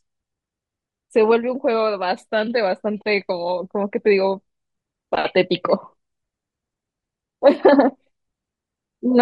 Se vuelve un juego bastante, bastante, como, como que te digo, patético.